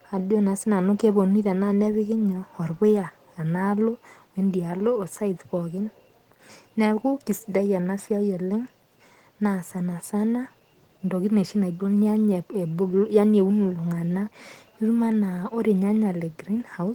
ajo na sii nanu keponunui nepiki inyoo? Orpuya analo weidialo oo sides pookin neeku kisidai enaa siai oleng' naa sana sana intokitin oshi kata iyeu niun irng'anayio. Itum anaa ore irnyanya lee greenhouse